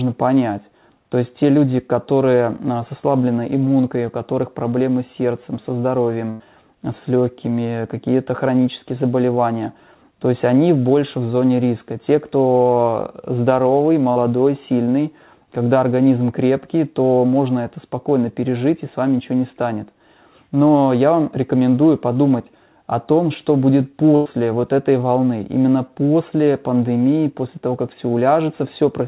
понять. То есть те люди, которые а, с ослабленной иммункой, у которых проблемы с сердцем, со здоровьем, а, с легкими, какие-то хронические заболевания, то есть они больше в зоне риска. Те, кто здоровый, молодой, сильный, когда организм крепкий, то можно это спокойно пережить, и с вами ничего не станет. Но я вам рекомендую подумать, о том, что будет после вот этой волны, именно после пандемии, после того, как все уляжется, все